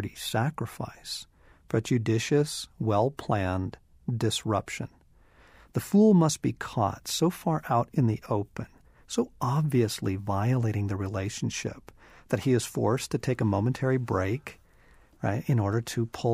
sacrifice, but judicious, well planned disruption. The fool must be caught so far out in the open, so obviously violating the relationship, that he is forced to take a momentary break, right, in order to pull